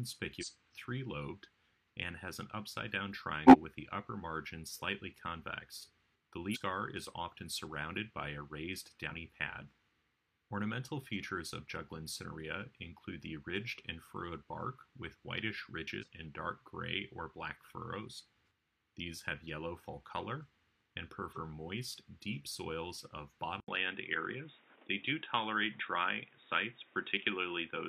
conspicuous, three-lobed, and has an upside-down triangle with the upper margin slightly convex, the leaf scar is often surrounded by a raised downy pad. Ornamental features of Juglans cinerea include the ridged and furrowed bark with whitish ridges and dark gray or black furrows. These have yellow fall color and prefer moist, deep soils of bottomland areas. They do tolerate dry sites, particularly those